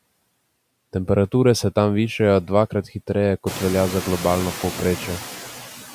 Temperature se tam višajo dvakrat hitreje, kot velja za globalno povprečje.